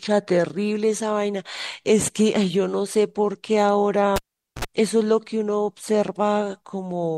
terrible esa vaina. Es que ay, yo no sé por qué ahora. Eso es lo que uno observa como,